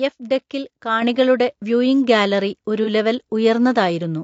F ഡെക്കിൽ കാണികളുടെ viewing gallery ഒരു ലെവൽ ഉയർന്നതായിരുന്നു.